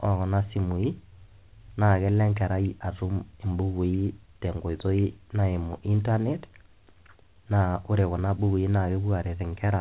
okuna simui, naa kelo enkerai atum ibukui tenkoitoi naimu Internet, naa ore kuna bukui naa kepuo aret inkera